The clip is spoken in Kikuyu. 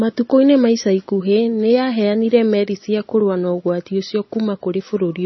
matukũ-inĩ ma ica ikuhĩ, nĩ yaheanire meri cia kũrũa na ũgwati ũcio kuuma kũrĩ bũrũri